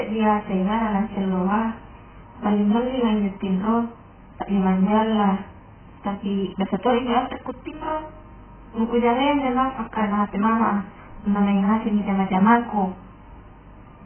biasa iya lalang sialloa paling mallinga injo tinro ta lima jam lah tapi biasa to injo anre ku tinro, kujamaia injo naung akkarena hp mama a punna maing ngasemi jama-jamangku.